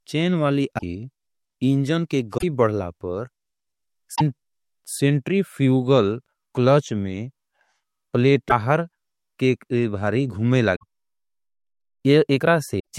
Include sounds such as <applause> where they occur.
चेन वाली इंजन के बढ़ला पर <hesitation> सिंट्रीफ्यूगल कलच में पलेटे बाहर के भारी घुमे एकरा से